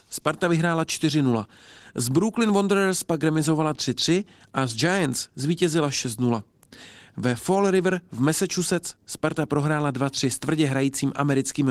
Sparta vyhrála 4-0. Z Brooklyn Wanderers pak remizovala 3-3 a z Giants zvítězila 6-0. Ve Fall River v Massachusetts Sparta prohrála 2-3 s tvrdě hrajícím americkým